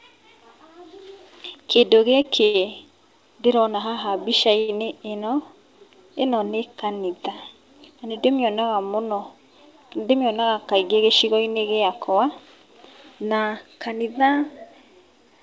Kĩndũ gĩkĩ ndĩrona haha mbica-inĩ ĩno, ĩno nĩ kanitha na nĩ ndĩmĩonaga mũno, nĩ ndĩmĩonaga kaingĩ gĩcigo-inĩ gĩakwa. Na kanitha